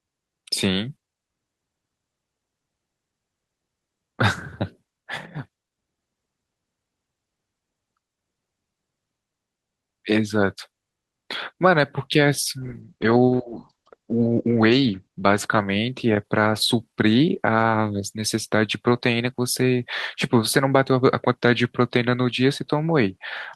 Sim, exato. Mano, é porque assim, eu o, o whey basicamente é para suprir as necessidades de proteína que você, tipo, você não bateu a a quantidade de proteína no dia, você toma whey.